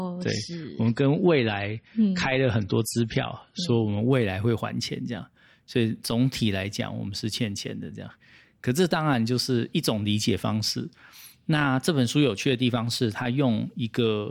对，我们跟未来开了很多支票，说我们未来会还钱，这样。所以总体来讲，我们是欠钱的这样。可这当然就是一种理解方式。那这本书有趣的地方是，他用一个